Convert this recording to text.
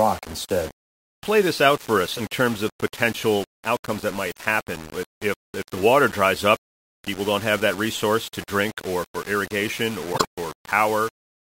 rock instead play this out for us in terms of potential outcomes that might happen with, if if the water dries up people don't have that resource to drink or for irrigation or for power